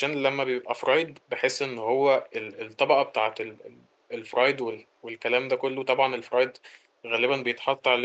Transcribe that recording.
لما بيبقى فرايد بحس ان هو ال- الطبقه بتاعت ال- ال- الفرايد وال- والكلام ده كله طبعا الفرايد غالبا بيتحط